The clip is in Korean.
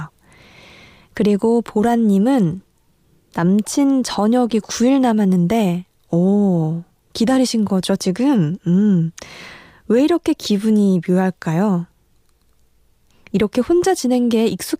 그리고 보라님은 남친 저녁이 9일 남았는데, 오, 기다리신 거죠, 지금? 음, 왜 이렇게 기분이 묘할까요? 이렇게 혼자 지낸 게 익숙해져